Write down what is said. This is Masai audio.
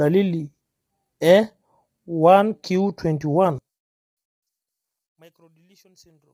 dalili e 1q21. microdeletion syndrome?